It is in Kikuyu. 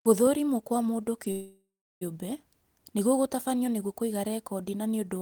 Gũthũrimwo kwa mũndũ kĩũmbe nĩgũgũtabanio nĩguo kũiga rekondi na nĩũndũ